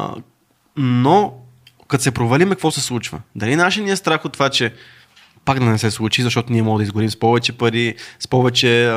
Но, като се провалиме, какво се случва? Дали нашия ни е страх от това, че пак да не се случи, защото ние можем да изгорим с повече пари, с повече